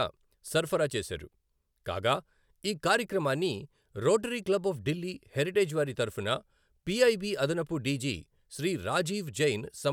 సరఫరా చేసారు, కాగా ఈ కార్యక్రమాన్ని Rotary Club of Delhi Heritage వారి తరఫున పిఐబి అదనపు డిజి శ్రీ రాజీవ్ జైన్